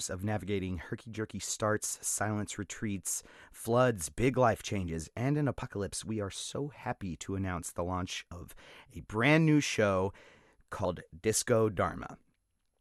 of navigating herky jerky starts, silence retreats, floods, big life changes, and an apocalypse, we are so happy to announce the launch of a brand new show called Disco Dharma.